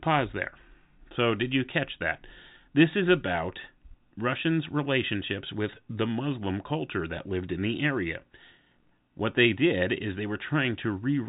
pause there. So, did you catch that? This is about Russians' relationships with the Muslim culture that lived in the area. What they did is they were trying to